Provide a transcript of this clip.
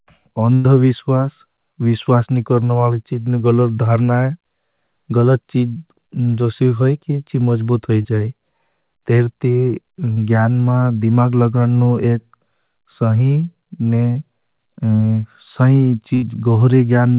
अन्धविश्वास, विश्वास नी करने वाले चीज़न गलत धारना है। गलत चीज़, जो सीव होई, की ची मजबुत होई जाए। तेरे ती ग्यान मां दिमाग लगाडनों एक सही ने सही चीज़, गोहरे ज्यान